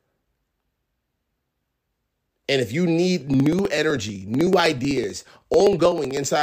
And if you need new energy, new ideas, ongoing inside